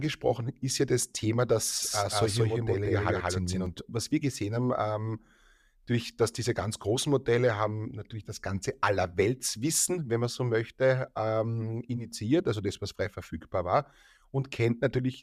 angesprochen, ist ja das Thema, dass äh, solche Modelle ja halluzinieren. Und was wir gesehen haben, ähm, durch dass diese ganz großen Modelle haben natürlich das ganze Allerweltswissen, wenn man so möchte, ähm, initiiert, also das, was frei verfügbar war und kennt natürlich